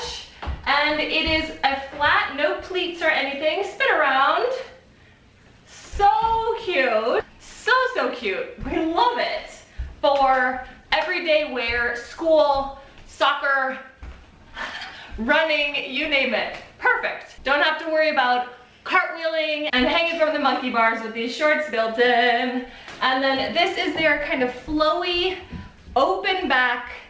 And it is a flat, no pleats or anything. Spin around. So cute. So, so cute. We love it for everyday wear, school, soccer, running, you name it. Perfect. Don't have to worry about cartwheeling and hanging from the monkey bars with these shorts built in. And then this is their kind of flowy, open back